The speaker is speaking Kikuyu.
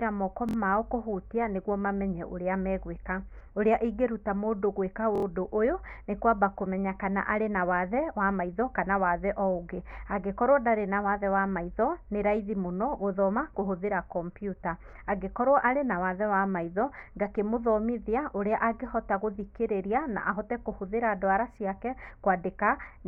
moko mao kũhutia, nĩguo mamenye ũrĩa megwĩka. Ũrĩa ingĩruta mũndũ gwĩka ũndũ ũyũ, nĩkwamba kũmenya kana arĩ na wathe wa maitho, kana wathe oũngĩ. angĩkorwo ndarĩ na wathe wa maitho, nĩ raithi mũno gũthoma kũhũthĩra computer. Angĩkorwo arĩ nawathe wa maitho, ngakĩmũthomithia ũrĩa angĩhota gũthikĩrĩria na ahote kũhũthĩra ndwara ciake kũandĩka,